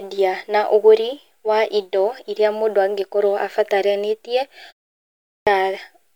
wendia na ũgũri wa indo irĩa mũndũ angĩkorũo abataranĩtie